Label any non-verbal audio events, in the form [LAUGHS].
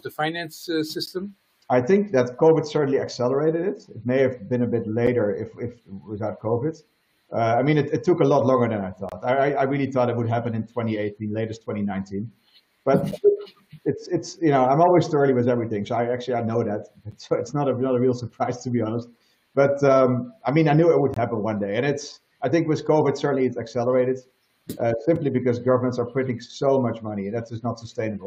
the finance uh, system? I think that COVID certainly accelerated it. It may have been a bit later if, if without COVID. Uh, I mean, it, it, took a lot longer than I thought. I, I really thought it would happen in 2018, latest 2019. But it's it's you know I'm always thoroughly with everything, so I actually I know that, [LAUGHS] so it's not a not a real surprise to be honest. But um, I mean, I knew it would happen one day, and it's I think with COVID certainly it's accelerated, uh, simply because governments are printing so much money, and that's not sustainable.